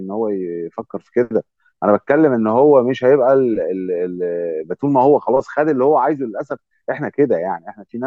ان هو يفكر في كده انا بتكلم ان هو مش هيبقى ال... ال... ال... طول ما هو خلاص خد اللي هو عايزه للاسف احنا كده يعني احنا في ناس